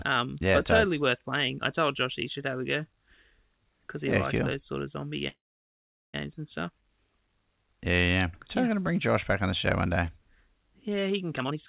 Um, yeah, but totally worth playing. I told Josh he should have a go because he yeah, likes cool. those sort of zombie games and stuff. Yeah, yeah. So yeah. I'm gonna bring Josh back on the show one day. Yeah, he can come on. He's